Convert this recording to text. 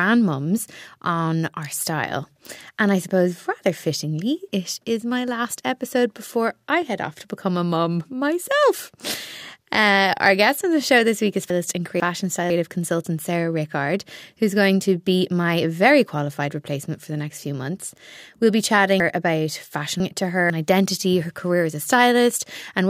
grandmums on our style. And I suppose, rather fittingly, it is my last episode before I head off to become a mum myself. Uh, our guest on the show this week is fashion stylist and creative consultant Sarah Rickard, who's going to be my very qualified replacement for the next few months. We'll be chatting to her about fashion identity, her career as a stylist, and